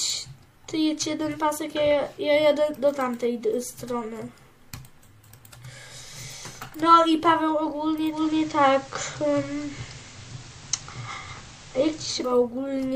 Ty jedź jeden pasek, ja, ja jadę do tamtej strony. No i Paweł ogólnie tak... Um, jak Ci się podoba ogólnie